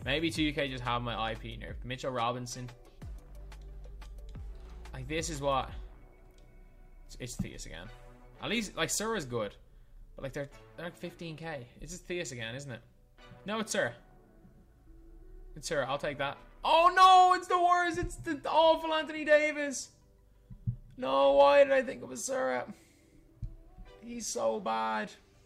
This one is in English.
Maybe 2K just had my IP nerfed. Mitchell Robinson. Like this is what. It's, it's Theus again. At least, like, Sura is good. But, like, they're, they're like 15k. It's just Theus again, isn't it? No, it's Sura. It's Sura. I'll take that. Oh, no! It's the worst! It's the awful oh, Anthony Davis! No, why did I think it was Sura? He's so bad.